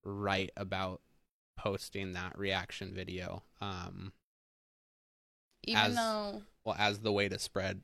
right about posting that reaction video. Um, Even as, though. Well, as the way to spread